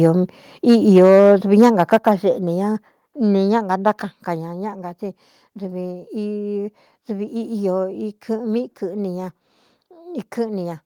íīó dɨvi ñáꞌ ngakáka xeꞌnē ña nī ñáꞌ ga ntákaꞌnka ñā ñáꞌ ga tsí dv dɨvi íiō i kɨꞌɨn míꞌí kɨ̄ꞌɨ́n ni ña ikɨ́ꞌn ni ña